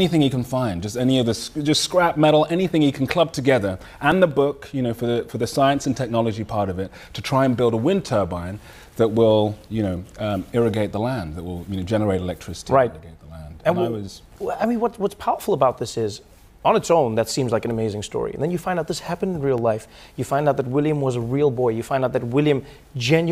anything he can find, just any of the just scrap metal, anything he can club together, and the book, you know, for the for the science and technology part of it, to try and build a wind turbine that will, you know, um, irrigate the land, that will, you know, generate electricity, right. irrigate the land. And, and I was. I mean, what, what's powerful about this is on its own, that seems like an amazing story. And then you find out this happened in real life. You find out that William was a real boy. You find out that William genuinely